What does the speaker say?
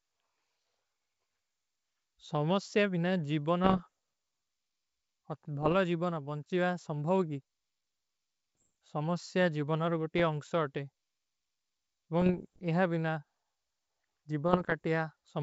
ସମସ୍ଯା ଭୀନା ଜୀବନା ଅତ ଭଲା ଜୀବନା ବଂଚିଵା ସମ୍ଭାଵଗୀ। ସମସ୍ଯା ଜୀବନାର ଗୋଟୀ ଅଂଗ୍ଷଵ ଅଥେ। ବଂଗ ଯହା ଭୀନା ଜୀବନା କାଟିଯା